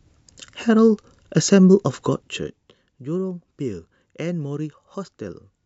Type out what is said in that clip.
Herald Assembly of God Church Jurong Pier and Mori Hostel